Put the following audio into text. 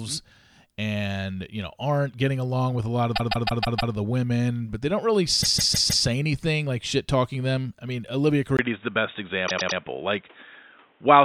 and, you know, aren't getting along with a lot of the women, but they don't really say anything like shit talking them. I mean, Olivia Caridi is the best example. Like, while